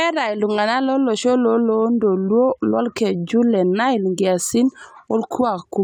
Keeta ltung'ana lo losho loloontoluo lolkeju le Nile nkiasin olkuak